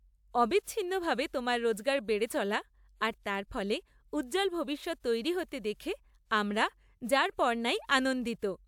অবিচ্ছিন্নভাবে তোমার রোজগার বেড়ে চলা আর তার ফলে উজ্জ্বল ভবিষ্যৎ তৈরি হতে দেখে আমরা যারপরনাই আনন্দিত!